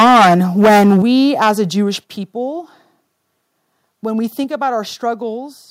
on when we, as a Jewish people, when we think about our struggles